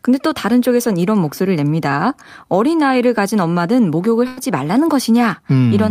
근데 또 다른 쪽에선 이런 목소리를 냅니다. 어린 아이를 가진 엄마든 목욕을 하지 말라 하는 것이냐 음. 이런